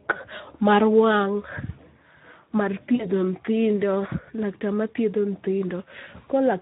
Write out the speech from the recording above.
mar wang', mar thietho nyithindo laktar mathietho nyithindo koro